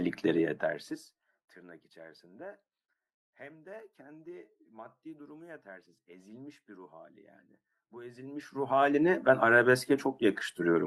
nitelikleri yetersiz tırnak içerisinde hem de kendi maddi durumu yetersiz, ezilmiş bir ruh hali yani. Bu ezilmiş ruh halini ben arabeske çok yakıştırıyorum